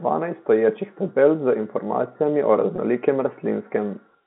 dvanajst stoječih tabel z informacijami o raznolikem rastlinskem.